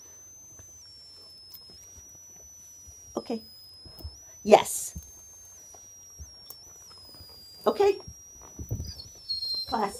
Okay. Yes. Okay. Class,